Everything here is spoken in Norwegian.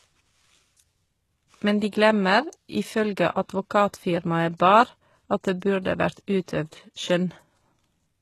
Men de glemmer, ifølge advokatfirmaet BA-HR , at det burde vært utøvd skjønn.